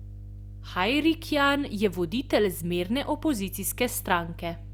Hajrikjan je voditelj zmerne opozicijske stranke.